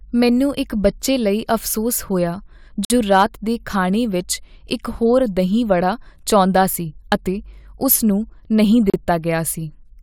ਮੈਨੂੰ ਇੱਕ ਬੱਚੇ ਲਈ ਅਫ਼ਸੋਸ ਹੋਇਆ ਜੋ ਰਾਤ ਦੇ ਖਾਣੇ ਵਿੱਚ ਇੱਕ ਹੋਰ ਦਹੀਂ ਵੜਾ ਚਾਹੁੰਦਾ ਸੀ ਅਤੇ ਉਸਨੂੰ ਨਹੀਂ ਦਿੱਤਾ ਗਿਆ ਸੀ